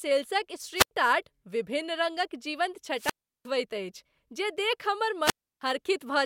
ब्रसेल्सक street art, विभिन्न रङ्गक जीवन्त देखबैत अछि जे देखि हमर हर्षित भऽ